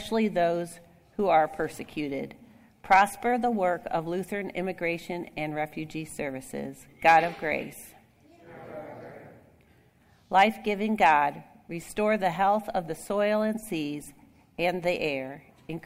those who are persecuted. Prosper the work of Lutheran Immigration and Refugee Services. God of grace. Life giving God, restore the health of the soil and seas and the air.